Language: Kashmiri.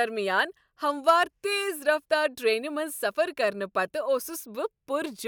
درمیان ہموار، تیز رفتار ٹرٛینہِ منز سفر کرنہٕ پتہٕ اوسس بہٕ پر